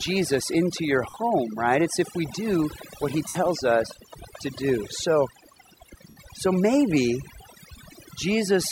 Jesus into your home, right? It's if we do what he tells us to do. So, so maybe Jesus